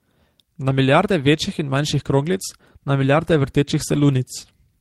Na milijarde večjih in manjših kroglic, na milijarde vrtečih se lunic.